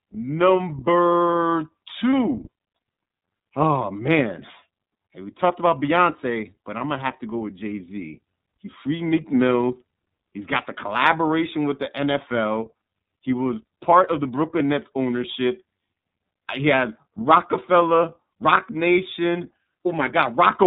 number two. Oh man. Hey, we talked about Beyonce, but I'm gonna have to go with Jay Z. He freed Meek Mills He's got the collaboration with the NFL. He was part of the Brooklyn Nets ownership. He has Roc-A-Fella, Roc Nation. Oh my God,